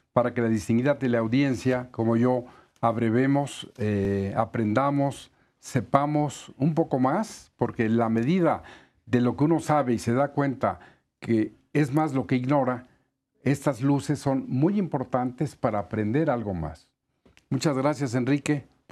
para que la distinguida audiencia, como yo, abrevemos, eh, aprendamos, sepamos un poco más, porque en la medida de lo que uno sabe y se da cuenta que es más lo que ignora, estas luces son muy importantes para aprender algo más. Muchas gracias, Enrique,